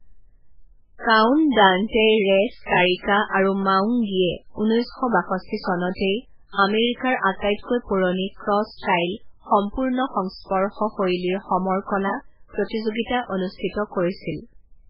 Count Dante Ray Scarica আৰু Maung Gyi ঊনৈছ শ বাষষ্ঠি চনতেই আমেৰিকাৰ আটাইতকৈ পুৰণি ক্ৰছ ষ্টাইল সম্পূৰ্ণ সংস্পৰ্শ শৈলীৰ সমৰ কলা প্ৰতিযোগিতা অনুষ্ঠিত কৰিছিল।